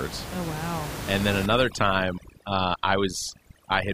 oh wow and then another time uh, I was I had